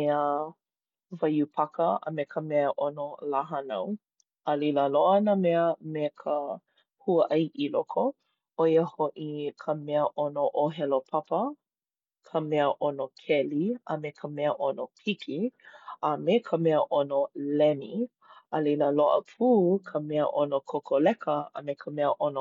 waiū paka, a me ka meaʻono lā hānau. A leila loaʻa nā mea me ka huaʻai i loko. ʻO ia hoʻi ka meaʻono ʻōhelo papa, ka meaʻono keli, a me ka meaʻono piki, a me ka meaʻono lemi. A leila loaʻa pū ka meaʻono kokoleka a me ka meaʻono